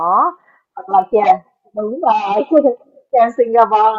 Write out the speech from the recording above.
đó, hoặc là chè đúng rồi, kem Singapore